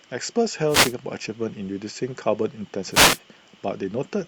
experts hailed Singapore's achievement in reducing carbon intensity but they noted